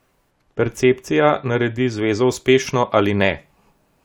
Percepcija naredi zvezo uspešno ali ne.